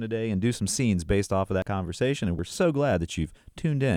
today and do some scenes based off of that conversation. And we're so glad that you've tuned in